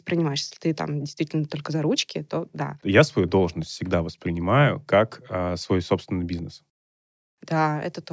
воспринимаешь, если ты там действительно только за ручки, то да. Я свою должность всегда воспринимаю как э, свой собственный бизнес. Да, это